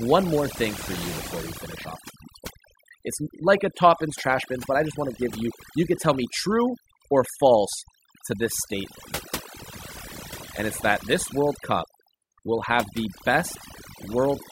one more thing for you before we finish off tonight, Tony. It's like a top bins, trash bins, but I just want to give you, you could tell me true or false to this statement. And it's that this World Cup will have the best World